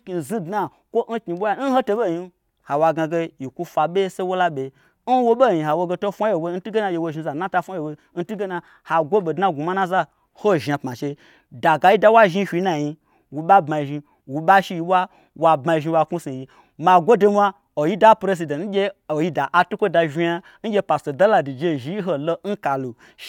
knyi znudna kwo n knyi ɓwaya n ho tobei nyim hawo ai gnage yi kwu fwa ɓeye sai wola ɓe n wo ɓei nyi hawo ai gna hoge tei fwna awye n woin ntunge na wo zhni zanu n nata fwna awye n woin ntunge na ha gwo ɓodna n gnwuma n naza hoin zhni apma n chei, dagayi da n wa zhniyi fyi n nanyii wo ɓa gbmayi zhni. wo ɓa shiyi ɓwa wa gbmaizhni wa knwusnu n yi ma gwode n mwa oida president n gye oida atukwo da vnya n gye pasto danladi jezhi n holo n kalu